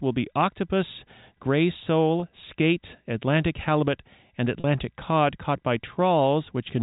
will be octopus, gray sole, skate, Atlantic halibut, and Atlantic cod caught by trawls, which can